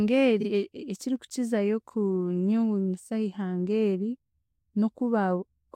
eri ekirikukizayo kunyewuunyisa aha ihanga eri, n'okubafunire